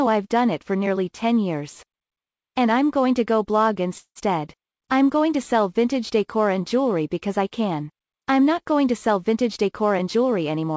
though I've done it for nearly 10 years. And I'm going to go blog instead. I'm going to sell vintage decor and jewelry because I can. I'm not going to sell vintage decor and jewelry anymore.